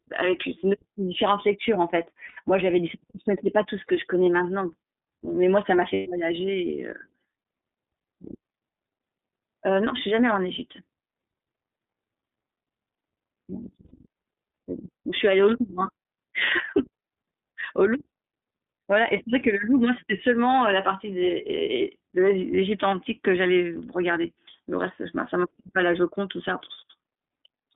avec c'est une- différentes lectures, en fait. Moi, j'avais 17 ans, je ne connaissais pas tout ce que je connais maintenant, mais moi, ça m'a fait voyager. et, euh, euh, non, je suis jamais allée en Égypte. Non, c'est bon. Je suis allée au Louvre. hein. Au Voilà, et c'est vrai que le Louvre, moi, c'était seulement euh, la partie des- de l'Égy- l'Égypte antique que j'allais regarder. Le reste, je m'a- ça m'intéresse pas, la Joconde, tout ça.